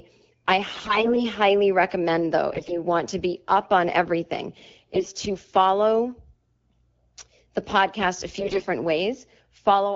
I highly, highly recommend though, if you want to be up on everything, is to follow the podcast a few different ways. Follow